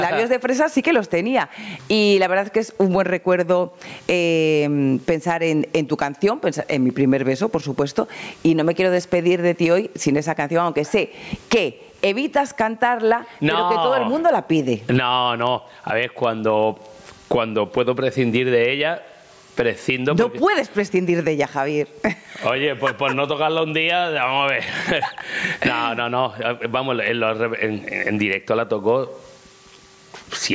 labios de fresa sí que los tenía. Y la verdad es que es un buen recuerdo eh, pensar en, tu canción, en mi primer beso, por supuesto. Y no me quiero despedir de ti hoy sin esa canción, aunque sé que evitas cantarla, pero que todo el mundo la pide. No, no. A ver, cuando, cuando puedo prescindir de ella, prescindo. No puedes prescindir de ella, Javier. Oye, pues por no tocarla un día, vamos a ver. No, no, no. Ah, vamos, en, directo la tocó